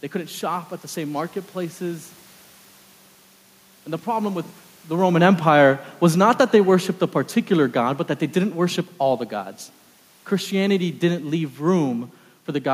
They couldn't shop at the same marketplaces. And the problem with the Roman Empire was not that they worshiped a particular god, but that they didn't worship all the gods. Christianity didn't leave room for the